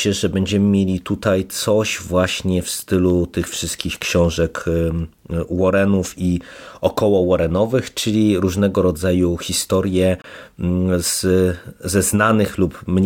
się, że będziemy mieli tutaj coś właśnie w stylu tych wszystkich książek Warrenów i około Warrenowych, czyli różnego rodzaju historie z, ze znanych lub mniej